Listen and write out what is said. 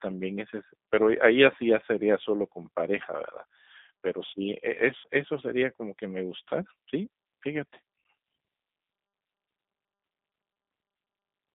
también ese es pero ahí así ya sería solo con pareja, ¿verdad? Pero sí, e eso eso sería como que me gustara, sí, fíjate.